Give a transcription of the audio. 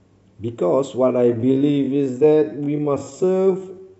because what I believe is that we must serve